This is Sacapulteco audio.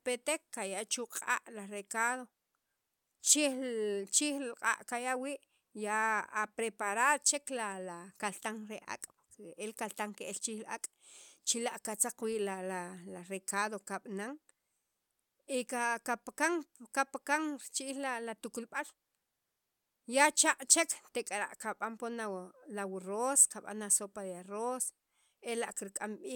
katpetek kaya' chu' q'a' la recado chij la chij li q'a' kaya' wii' preparad chek li kaltan re ak' el kaltan che ke'l chi riij li ak' chila' katzzaq wii' la recado kab'anan y kapakan kapakan richi'il la tukulb'al ya chaq' chek tek'ara' kab'an poon a wurroz kab'an a sopa de arroz e la' kirk'am